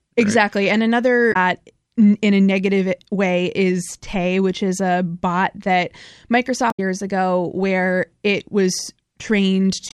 Exactly. And another that in a negative way is Tay, which is a bot that Microsoft years ago where it was trained